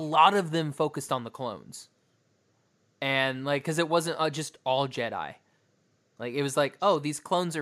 lot of them focused on the clones, and like because it wasn't uh, just all Jedi, like it was like oh these clones are